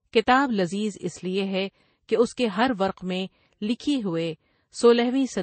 کتاب لذیذ اِس لیے ہے کہ اُس کے ہر ورق میں لکھی ہوئے سولہ ویں